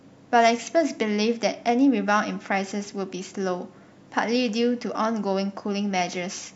but experts believe that any rebound in prices will be slow partly due to ongoing cooling measures